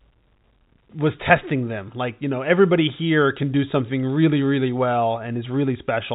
was testing them like you know everybody here can do something really really well and is really special